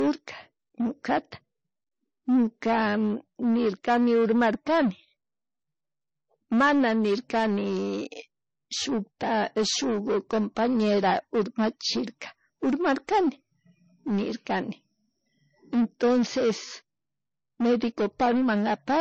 tukurka ñukata, ñuka nirkani urmarkani, mana nirkani shut, shuk compañera urmachirka, urmarkani nirkani, entonces, mediconpakman